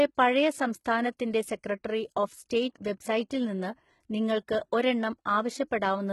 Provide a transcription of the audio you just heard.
പഴയ സംസ്ഥാനത്തിൻ്റെ secretary of state വെബ്‌സൈറ്റിൽ നിന്ന് നിങ്ങൾക്ക് ഒരെണ്ണം ആവശ്യപ്പെടാവുന്നതാണ്.